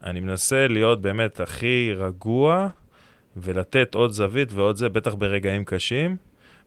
אני מנסה להיות באמת הכי רגוע ולתת עוד זווית ועוד זה, בטח ברגעים קשים,